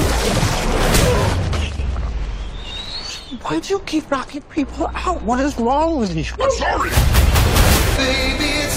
Why do you keep knocking people out? What is wrong with you? I'm sorry!